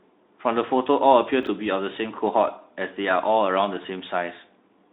from the photo all appear to be of the same cohort as they are all around the same size